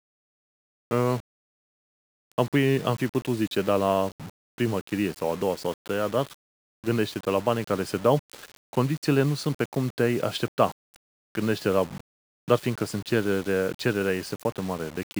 Uh, am, pui, am fi putut zice, dar la prima chirie sau a doua sau a treia, dar gândește-te la banii care se dau, condițiile nu sunt pe cum te-ai aștepta. Gândește la, dar fiindcă sunt cerere, cererea este foarte mare de